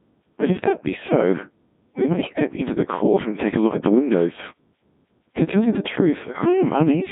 But if that be so, we may step into the court and take a look at the windows. To tell you the truth, I am uneasy